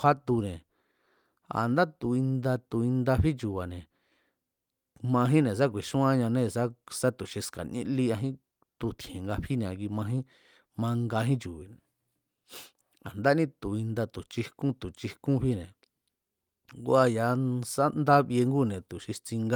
kjúátune̱ a̱nda tu̱ inda tu̱ inda fí chu̱ba̱ne̱ majínne̱ sá ku̱i̱xúanñanée̱ sá sá tu̱ xi ska̱níe lí ajín tutji̱e̱n nga fíne̱ majín mangajín chu̱bi̱ne̱, a̱ndání tu̱ inda tu̱ chijkún tu̱ chijkún fíne̱ ngu ya̱a sá ndá bie ngúne̱ tu̱ xi jtsingáne̱.